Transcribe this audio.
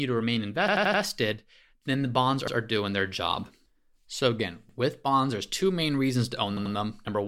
to remain invested. Then the bonds are doing their job. So, again, with bonds, there's two main reasons to own them. Number